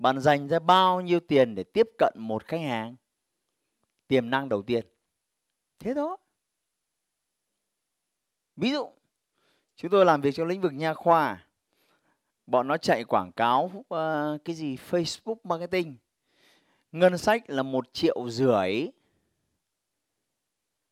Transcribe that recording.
bạn dành ra bao nhiêu tiền để tiếp cận một khách hàng? Tiềm năng đầu tiên. Thế đó. Ví dụ, chúng tôi làm việc trong lĩnh vực nha khoa. Bọn nó chạy quảng cáo uh, cái gì Facebook marketing. Ngân sách là một triệu rưỡi